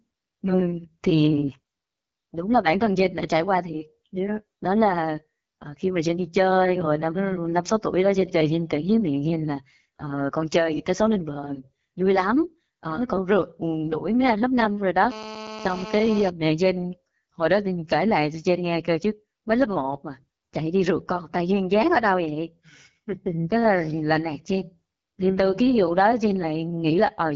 ừ. thì đúng là bản thân Jen đã trải qua thiệt yeah. đó là uh, khi mà Jen đi chơi hồi năm ừ. năm sáu tuổi đó Jen kể Jen kể với miệng Jen là uh, con chơi thì cái số lên bờ vui lắm uh, ừ. con rượt ừ, đuổi mấy anh lớp năm rồi đó xong cái mẹ Jen hồi đó tiên kể lại cho trên nghe cơ chứ mới lớp 1 mà chạy đi rượt con tay duyên dáng ở đâu vậy cái là là nạt trên thì từ ừ. cái vụ đó trên lại nghĩ là ờ